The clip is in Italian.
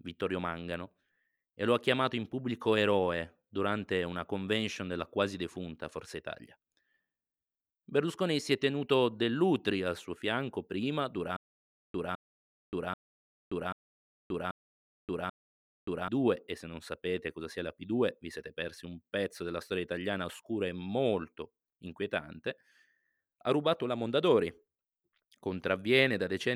Vittorio Mangano, e lo ha chiamato in pubblico eroe durante una convention della quasi defunta Forza Italia. Berlusconi si è tenuto dell'Utri al suo fianco prima, durante P2 e se non sapete cosa sia la P2 vi siete persi un pezzo della storia italiana oscura e molto inquietante, ha rubato la Mondadori, contravviene da decenni